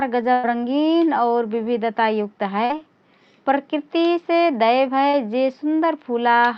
गजब रंगीन और विविधतायुक्त हए । प्रकृतिसे दए भए जे सुन्दर फूला